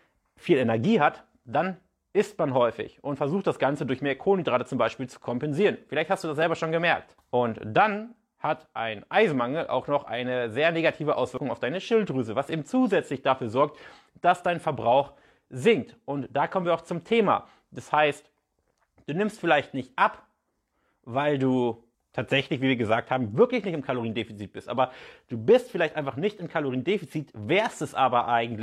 viel Energie hat, dann isst man häufig und versucht das Ganze durch mehr Kohlenhydrate zum Beispiel zu kompensieren. Vielleicht hast du das selber schon gemerkt. Und dann hat ein Eisenmangel auch noch eine sehr negative Auswirkung auf deine Schilddrüse, was eben zusätzlich dafür sorgt, dass dein Verbrauch sinkt. Und da kommen wir auch zum Thema. Das heißt, du nimmst vielleicht nicht ab, weil du tatsächlich, wie wir gesagt haben, wirklich nicht im Kaloriendefizit bist. Aber du bist vielleicht einfach nicht im Kaloriendefizit, wärst es aber eigentlich,